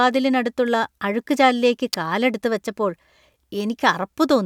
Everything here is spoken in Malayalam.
പിൻവാതിലിനടുത്തുള്ള അഴുക്കുചാലിലേക്ക് കാലെടുത്തുവച്ചപ്പോൾ എനിക്ക് അറപ്പ് തോന്നി